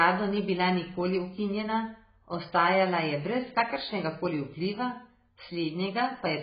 Uradno ni bila nikoli ukinjena, ostajala je brez kakršnega koli vpliva, slednjega pa je